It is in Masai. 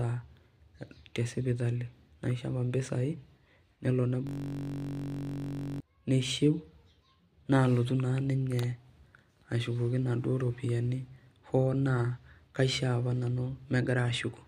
tesipitali keta impisai nelo nebak hoo naa kaishoo apa pee ashukoki.